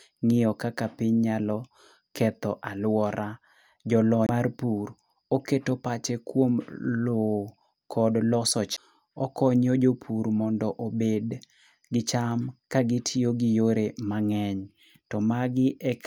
ng'io kaka piny nyalo ketho aluora. Jolony mar pur, oketo pache kuom lowo kod loso Okonyo jopur mondo obed gicham ka gitiogi yore mang'eny. To magi e